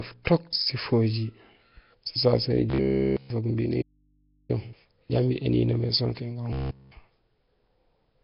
futook sifojiir. So sasé san ijumé iŋoot imbi bujoom jambi éninoom ésonkéén gaŋoot.